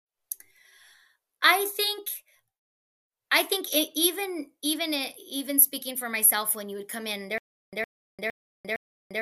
i think i think it, even even even speaking for myself when you would come in there's